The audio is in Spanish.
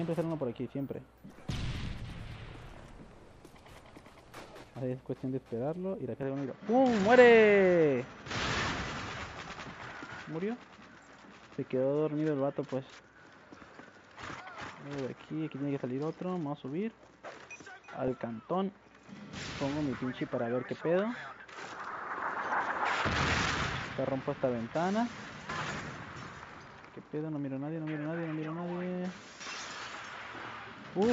Siempre sale uno por aquí, siempre. Ahí es cuestión de esperarlo. Y de acá tengo un ¡Pum! ¡Muere! ¿Murió? Se quedó dormido el vato, pues. De aquí, aquí tiene que salir otro. Vamos a subir. Al cantón. Pongo mi pinche para ver qué pedo. Ya rompo esta ventana. ¿Qué pedo? No miro a nadie, no miro a nadie, no miro a nadie. ¡Uh!